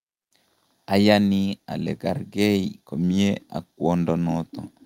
ayani ale kargei komye ak kwondo noto